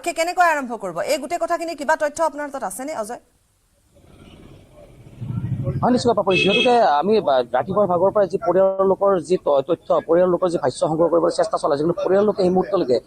আৰক্ষীয়ে কেনেকৈ আৰম্ভ কৰিব এই গোটেই কথাখিনি কিবা তথ্য আপোনাৰ তাত আছেনে অজয় হয় নিশ্চয় পাব যিহেতুকে আমি ৰাতিপুৱাৰ ভাগৰ পৰা যি পৰিয়ালৰ লোকৰ যি তথ্য পৰিয়ালৰ লোকৰ যি ভাষ্য সংগ্ৰহ কৰিবলৈ চেষ্টা চলাইছে কিন্তু পৰিয়াল লোকে সেই মুহূৰ্তলৈকে